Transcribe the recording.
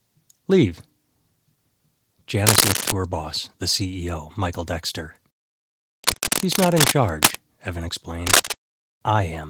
Leave. Janice looked to her boss, the CEO, Michael Dexter. He's not in charge, Evan explained. I am.